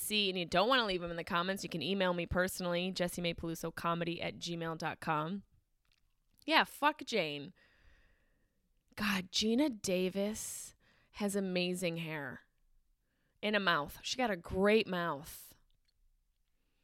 see and you don't want to leave them in the comments, you can email me personally, comedy at gmail.com. Yeah, fuck Jane. God, Geena Davis has amazing hair and a mouth. She got a great mouth.